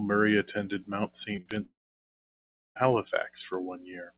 Murray attended Mount Saint Vincent Halifax for one year.